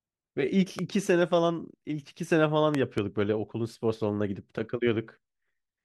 Ve ilk iki sene falan ilk iki sene falan yapıyorduk böyle okulun spor salonuna gidip takılıyorduk.